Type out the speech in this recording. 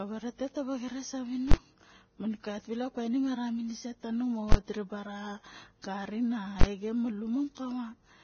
kave ras tet taba xerexes, savinun man kaiot bilok ka ilep miniset tanung o diraba ra ba baling i exem ma lumom kava,